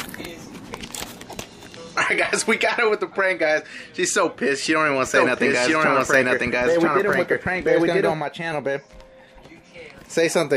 Alright guys, we got her with the prank guys. She's so pissed. She don't even want to say nothing guys. I'm trying to prank her. Babe, we did him with the prank, babe. It's gonna go on my channel, babe. Say something.